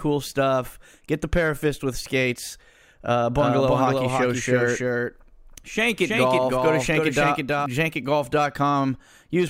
cool stuff, get the pair of fist with skates, uh, bungalow hockey show shirt, Shank It Golf. Go to shankit, shankitgolf.com. Use